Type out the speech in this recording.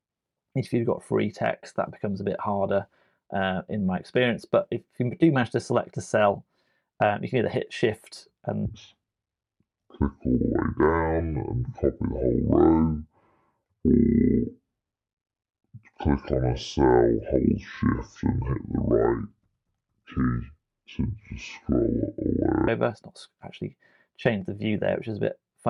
if you've got free text that becomes a bit harder uh, in my experience but if you do manage to select a cell um, you can either hit shift and click all the way down and copy the whole row, or click on a cell, hold shift and hit the right key to just scroll all the way over. It's not actually changed the view there, which is a bit